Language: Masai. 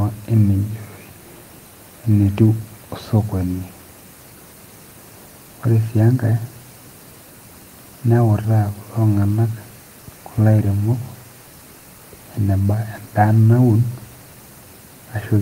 enetiu osokoni ore su enkae neutaa ltunganak laremok enebaa endaa natuuno ashu